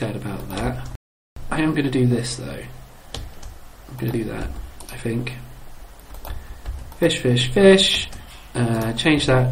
sad about that. I am gonna do this though. I'm gonna do that. I think. Fish, fish, fish. Uh, change that